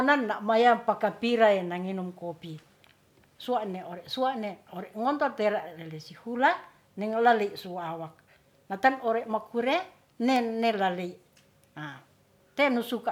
konan na maya pakapiraen na nginum kopi, suwa'ne ore suwa'ne ore ngonto tera lele isi hula nengo lali suwawak natan ore makure nen nelali. Tenu suka